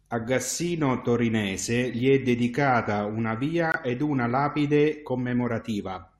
A Gassino Torinese gli è dedicata una via ed una lapide commemorativa.